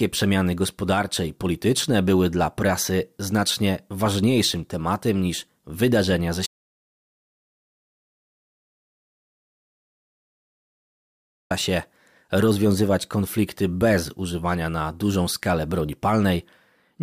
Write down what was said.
przemiany gospodarcze i polityczne były dla prasy znacznie ważniejszym tematem niż wydarzenia ze czasie rozwiązywać konflikty bez używania na dużą skalę broni palnej,